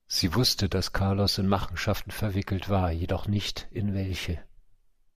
Sie wusste, dass Carlos in Machenschaften verwickelt war, jedoch nicht, in welche.